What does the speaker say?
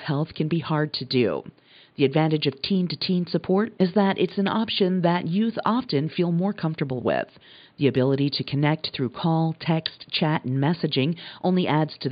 health can be hard to do. The advantage of teen to teen support is that it's an option that youth often feel more comfortable with. The ability to connect through call, text, chat, and messaging only adds to